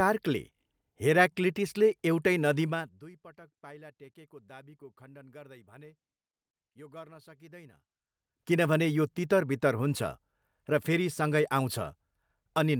प्लुटार्कले हेराक्लिटसले एउटै नदीमा दुई पटक पाइला टेकेको दावीको खण्डन गर्दै भने, 'यो गर्न सकिँदैन किनभने यो तितरबितर हुन्छ र फेरि सँगै आउँछ, अनि